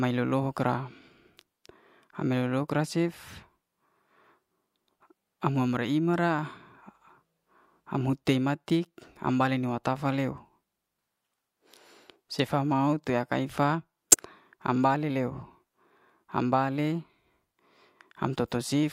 mae lo'lohok kra. am mae lo'lohok krai cef ama mai im'bra am hute matik am bale wa tafa leu sefa mau tei'faka iva am bale leu ham bale am toto